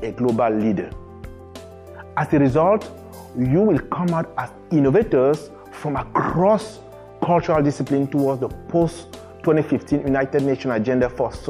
a global leader. As a result, you will come out as innovators from across cultural discipline towards the post 2015 United Nations Agenda for